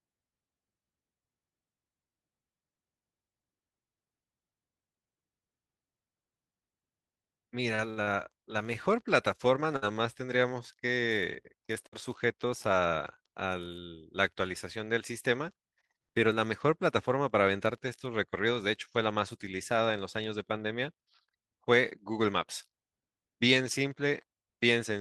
Mira, la, la mejor plataforma nada más tendríamos que, que estar sujetos a, a la actualización del sistema, pero la mejor plataforma para aventarte estos recorridos, de hecho fue la más utilizada en los años de pandemia, fue Google Maps. bien simple, bien